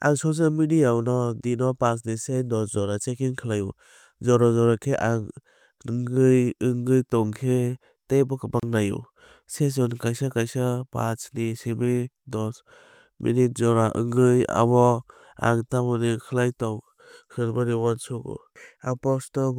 Ang social media no salsa o pach ni simi dos jora checking khlaio. Jora jora khe ang haino wngwi tongkhe teibo kwbang naio. Session kaisa kaisa paanch ni simi doss minute jora wngnai abo ang tamo khlai tong hwnwi uansukwi. Ang posto